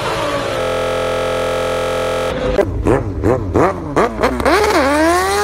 Hum, hum.